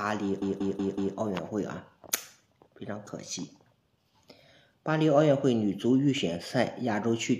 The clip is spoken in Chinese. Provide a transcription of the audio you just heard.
黎奥运会啊，非常可惜。巴黎奥运会女足预选赛亚洲区